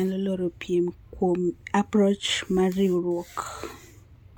nyalo loro piem kuom approach mar riuruok.